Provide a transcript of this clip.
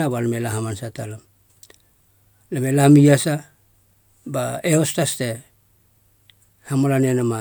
ba lam e la hamanasa talam lam e lami iasa ba e hostes te hamola nenama